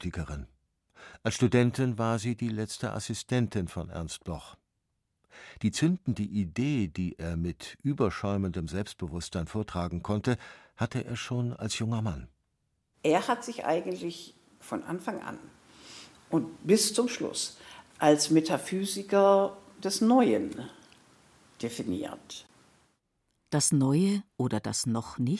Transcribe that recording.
Als Studentin war sie die letzte Assistentin von Ernst Bloch. Die zündende Idee, die er mit überschäumendem Selbstbewusstsein vortragen konnte, hatte er schon als junger Mann. Er hat sich eigentlich von Anfang an und bis zum Schluss als Metaphysiker des Neuen definiert. Das Neue oder das Noch